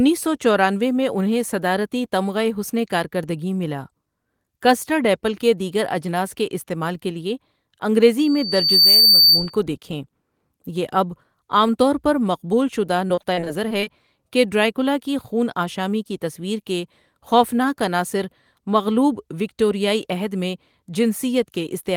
انیس سو چورانوے میں انہیں صدارتی تمغہء حسنِ کارکردگی ملا کسٹرڈ ایپل كے دیگر اجناس کے استعمال کے لیے انگریزی میں درج ذیل مضمون کو دیکھیں یہ اب عام طور پر مقبول شدہ نقطہ نظر ہے کہ ڈریکولا کی خون آشامی کی تصویر کے خوفناک عناصر مغلوب وکٹوریائی عہد میں جنسیت کے استعارے